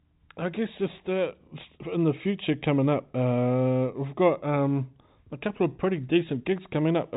I guess just uh, in the future coming up, uh, we've got um, a couple of pretty decent gigs coming up